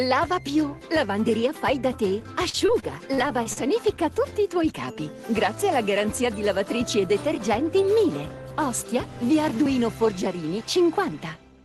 Lava più, lavanderia fai da te, asciuga, lava e sanifica tutti i tuoi capi. Grazie alla garanzia di lavatrici e detergenti 1000. Ostia, via Arduino Forgiarini 50.